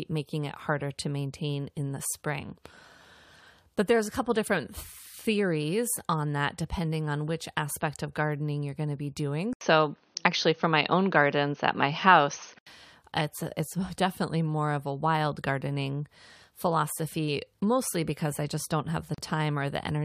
making it harder to maintain in the spring. But there's a couple different theories on that depending on which aspect of gardening you're going to be doing. So actually for my own gardens at my house, it's it's definitely more of a wild gardening philosophy, mostly because I just don't have the time or the energy